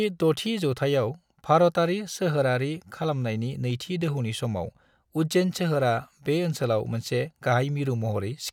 6थि जौथाइयाव भारतारि सोहोरारि खालमानायनि नैथि दोहौनि समाव उज्जैन सोहोरा बे ओनसोलाव मोनसे गाहाय मिरु महरै